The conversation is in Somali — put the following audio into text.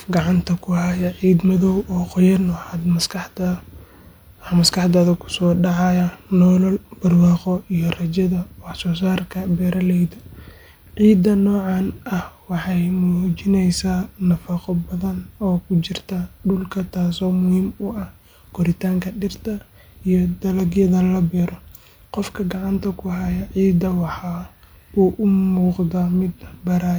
gacanta kuhayo cid madow oo qoyon waxa maskaxdadha kusodacayah nolol barwaqo iyo rajadha wax sosarka beraleyda, cidan nocan ah waxay mujineysa nafaqo badhan oo kujirta dulka, tasi oo muhim uah danka dirta iyo dalagyada labero, qoofka gacanta kuhayo cidan waxa uu umuqda mid baraya